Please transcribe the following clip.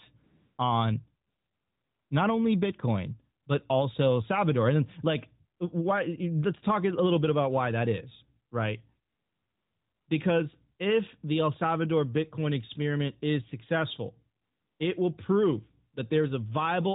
on not only Bitcoin, but also Salvador. And then, like, why? Let's talk a little bit about why that is, right? Because if the El Salvador Bitcoin experiment is successful, it will prove that there's a viable